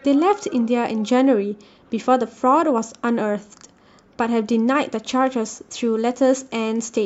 they left India in January before the fraud was unearthed but have denied the charges through letters and